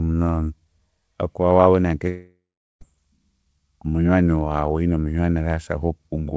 munonga, ahaakuba waabona ogu munywani waawe woine munywani araasa nk'okukugumya.